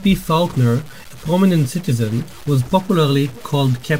P. Faulkner, a prominent citizen, was popularly called